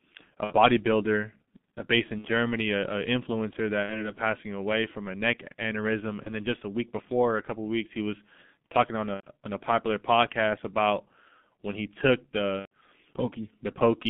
a bodybuilder uh, based in Germany, a, a, influencer that up passing away from a neck aneurysm, and then just a week before, a couple weeks, he was talking on a on a popular podcast about when he took the pokey the pokey